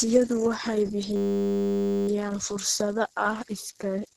Dugsiyadu waxay bixiyaan fursadaha iskaashiga iyo ka-qaybgalka